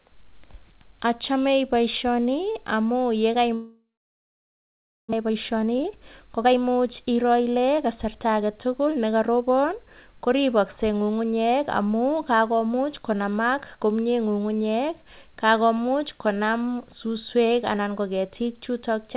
Achame boishoni amun nye yekaimuch boishoni, kokoaimuch iro ile kasarta aetugul nekaropon koriboskei ng'ungunyek amun kakomuch konamak komie ng'ungunyek kakomuch konam suswek ana ko ketik chutok